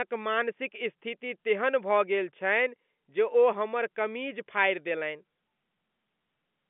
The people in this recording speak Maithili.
मानसिक स्थिति तेहन भऽ गेल छनि जे ओ हमर कमीज फाड़ि देलनि।